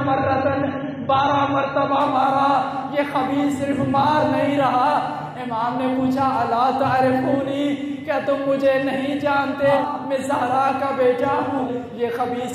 मर्रतन बारह मरतबा मारा ये खबीर सिर्फ मार नहीं रहा इमाम ने पूछा अला तारफूनी क्या तुम मुझे नहीं जानते मैं जहरा का बेटा हूँ ये खबीस